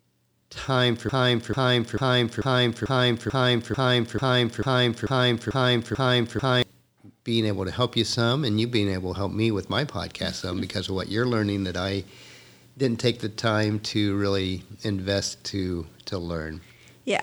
time for being able to help you some and you being able to help me with my podcast some because of what you're learning that I didn't take the time to really invest to to learn. Yeah,